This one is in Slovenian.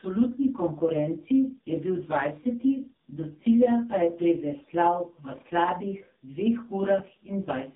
absolutni konkurenci je bil dvajseti, do cilja pa je priveslal v slabih dveh urah in dvajsetih